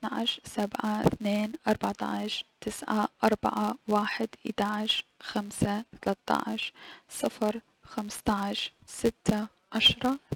اثنعش سبعة اثنيناربعتعش تسعة اربعة واحد ايدعش خمسة ثلثتعش صفر خمستعش ستة عشرة